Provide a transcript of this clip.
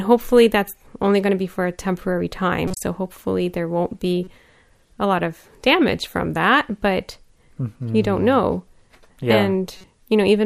hopefully that's only going to be for a temporary time. So hopefully there won't be a lot of damage from that, but mm-hmm. you don't know. Yeah. And you know, even